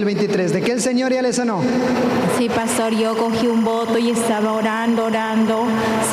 2023. ¿De qué el Señor ya le sanó? Sí, pastor, yo cogí un voto y estaba orando, orando,